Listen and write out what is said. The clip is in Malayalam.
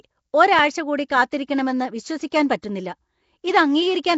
ഒരാഴ്ച കൂടി കാത്തിരിക്കണമെന്നു വിശ്വസിക്കാൻ പറ്റുന്നില്ല. ഇത് അംഗീക്കരിക്കാൻ